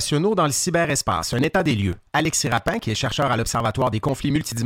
dans le cyberespace, un état des lieux. Alexis Rapin, qui est chercheur à l'Observatoire des conflits